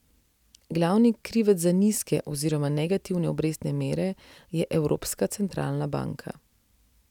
Glavni krivec za nizke oziroma negativne obrestne mere je Evropska centralna banka.